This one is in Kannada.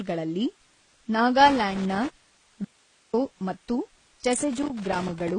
ಗಳಲ್ಲಿ, ನಾಗಲ್ಯಾಂಡ್ ನ ಮತ್ತು ಚೆಸೆಜು ಗ್ರಾಮಗಳು,